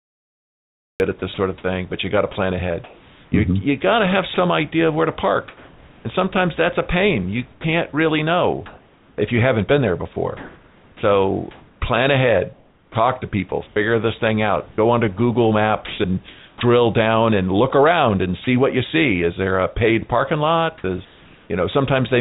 Apple, good at this sort of thing, but you got to plan ahead. You mm-hmm. you got to have some idea of where to park. And sometimes that's a pain. You can't really know if you haven't been there before. So plan ahead talk to people, figure this thing out, go onto Google Maps and drill down and look around and see what you see. Is there a paid parking lot? Is you know, sometimes they